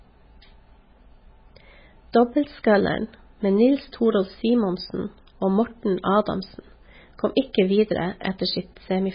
Dobbeltsculleren med Nils-Torolv Simonsen og Morten Adamsen kom ikke videre etter sitt